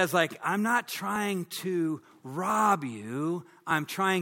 like, I'm not trying to rob you, I'm trying